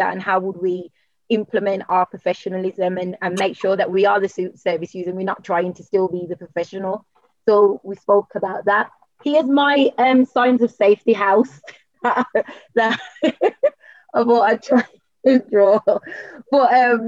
that and how would we implement our professionalism and, and make sure that we are the service user and we're not trying to still be the professional so we spoke about that here's my um, signs of safety house that of what i try to draw but um